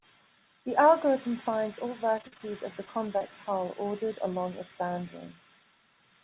The algorithm finds all vertices of the convex hull ordered along its boundary.